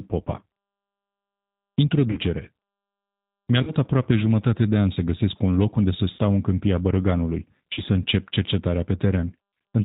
Popa. Introducere Mi-a luat aproape jumătate de an să găsesc un loc unde să stau în câmpia Bărăganului și să încep cercetarea pe teren.